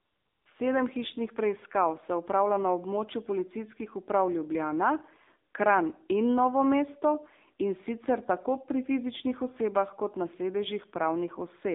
Sedem hišnih preiskav se opravlja na območju Policijskih uprav Ljubljana, Kranj in Novo mesto, in sicer tako pri fizičnih osebah kot na sedežih pravnih oseb.